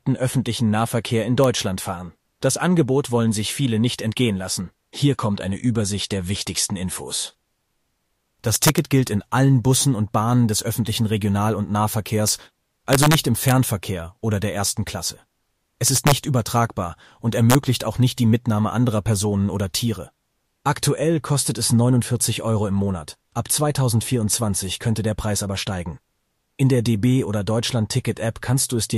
öffentlichen Nahverkehr in Deutschland fahren. Das Angebot wollen sich viele nicht entgehen lassen. Hier kommt eine Übersicht der wichtigsten Infos. Das Ticket gilt in allen Bussen und Bahnen des öffentlichen Regional- und Nahverkehrs, also nicht im Fernverkehr oder der ersten Klasse. Es ist nicht übertragbar und ermöglicht auch nicht die Mitnahme anderer Personen oder Tiere. Aktuell kostet es 49 Euro im Monat. Ab 2024 könnte der Preis aber steigen. In der DB oder Deutschland Ticket App kannst du es dir